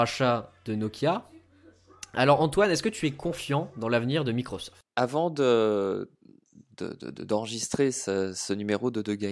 rachat de Nokia. Alors Antoine, est-ce que tu es confiant dans l'avenir de Microsoft Avant de, d'enregistrer ce, numéro de Deux gain